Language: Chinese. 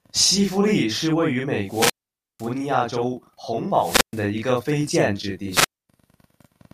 希夫利是位于美尼亚州洪一个非建制地。